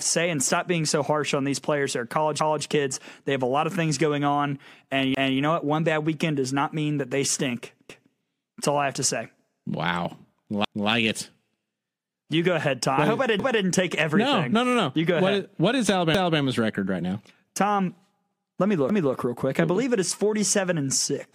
to say. And stop being so harsh on these players. They're college kids. They have a lot of things going on. And you know what? One bad weekend does not mean that they stink. That's all I have to say. Wow. Like it. You go ahead, Tom. I hope I didn't take everything. No, no, no, no. You go what ahead. Is, what is Alabama's record right now? Tom, let me look real quick. I believe it is 47 and 6.